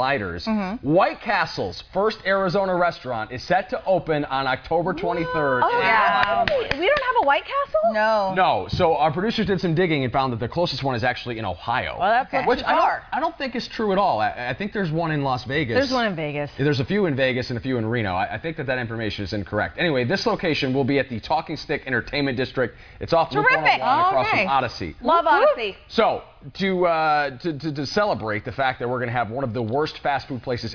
sliders, mm-hmm. White Castle's first Arizona restaurant is set to open on October 23rd. Oh, yeah. Um, we don't have a White Castle? No. No. So our producers did some digging and found that the closest one is actually in Ohio. Well, that's okay. Which I don't, I don't, think is true at all. I, I, think there's one in Las Vegas. There's one in Vegas. There's a few in Vegas and a few in Reno. I, I think that that information is incorrect. Anyway, this location will be at the Talking Stick Entertainment District. It's off Terrific. Loop 101 oh, across oh, nice. from OdySea. Love OdySea. So to, uh, to, to, to, celebrate the fact that we're going to have one of the worst fast food places